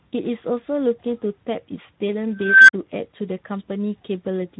IT is also looking to tap its talent to add to the company's capabilities